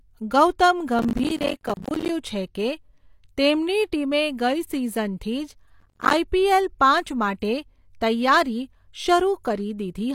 ગૌતમ ગંભીરે કબૂલ્યું છે કે, તેમની ટીમે ગઈ સીઝનથી જ, આઈપીએલ પાચ માટે, તૈયારી, શરુ કરી દીધી